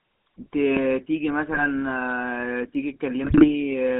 ت- تيجي مثلا آه، تيجي تكلمني